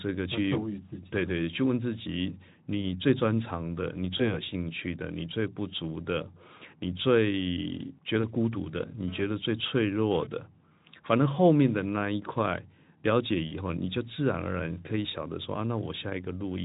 这个去，对对，去问自己：你最专长的，你最兴趣的，你最不足的，你最觉得孤独的，你觉得最脆弱的。反正后面的那一块了解以后，你就自然而然可以晓得说啊，那我下一个路应